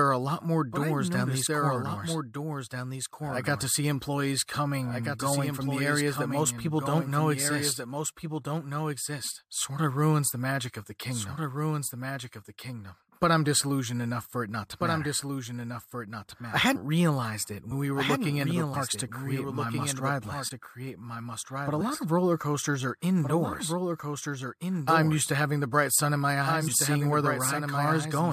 but I've noticed there are a lot more doors down these corridors. I got to see employees coming and going from the areas that most people don't know exist. Sort of ruins the magic of the kingdom. But I'm disillusioned enough for it not to matter. I hadn't realized it when we were looking into the parks to create my must ride list. But a lot of roller coasters are indoors. I'm used to having the bright sun in my eyes and seeing where the ride car is going.